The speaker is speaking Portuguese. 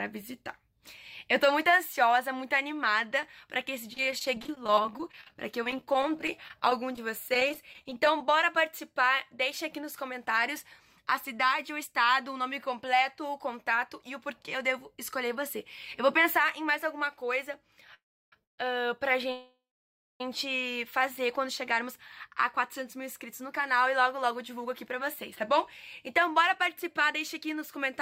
visitar. Eu tô muito ansiosa, muito animada para que esse dia chegue logo, para que eu encontre algum de vocês. Então bora participar, deixe aqui nos comentários a cidade, o estado, o nome completo, o contato e o porquê eu devo escolher você. Eu vou pensar em mais alguma coisa uh, pra gente fazer quando chegarmos a 400 mil inscritos no canal e logo logo divulgo aqui pra vocês, tá bom? Então bora participar, deixe aqui nos comentários